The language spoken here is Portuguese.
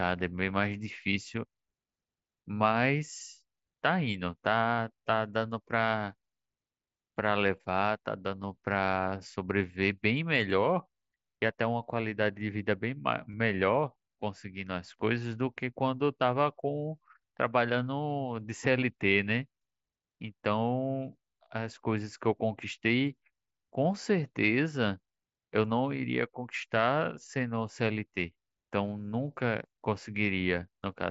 é bem mais difícil, mas tá indo, tá, tá dando pra, pra levar, tá dando pra sobreviver bem melhor e até uma qualidade de vida bem ma- melhor conseguindo as coisas do que quando eu tava com, trabalhando de CLT, né? Então, as coisas que eu conquistei, com certeza. eu não iria conquistar sendo CLT. Então, nunca conseguiria, no caso,